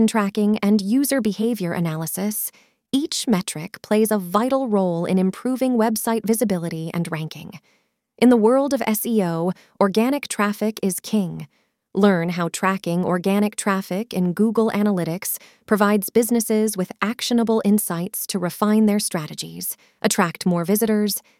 tracking, and user behavior analysis, each metric plays a vital role in improving website visibility and ranking. In the world of SEO, organic traffic is king. Learn how tracking organic traffic in Google Analytics provides businesses with actionable insights to refine their strategies, attract more visitors,